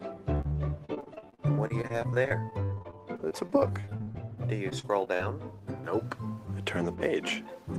what do you have there? It's a book. Do you scroll down? Nope. I turn the page.